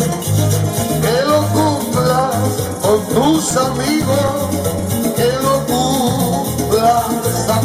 tus amigos que lo cumplas